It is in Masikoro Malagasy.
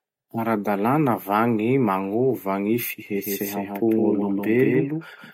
Ara-dalàna va gny magnova gny fihetseham-pon'olombelo